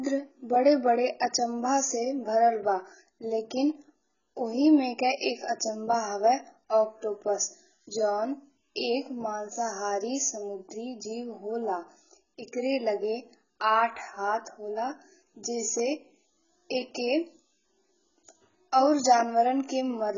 बड़े-बड़े अचंभा से भरल बा, लेकिन ओही में के एक अचंभा हवे ऑक्टोपस जोन एक मांसहारी समुद्री जीव होला। एकरे लगे आठ हाथ होला जैसे ई के और जानवरन के मारले